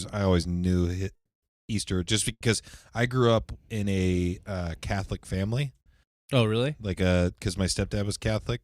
I always knew Easter just because I grew up in a uh, Catholic family. Oh, really? Like, uh, because my stepdad was Catholic,